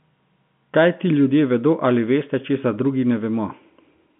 Kaj ti ljudje vedo ali veste, česar drugi ne vemo?